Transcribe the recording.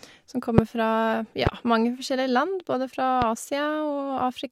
Som kommer fra, ja, mange forskjellige land, både fra Asia og Afrika.